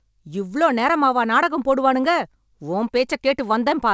இவ்ளோ நேரமாவா நாடகம் போடுவானுங்க... உன் பேச்சக் கேட்டு வந்தேன்